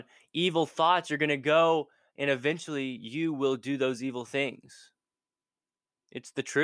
evil thoughts, you're going to go and eventually you will do those evil things. It's the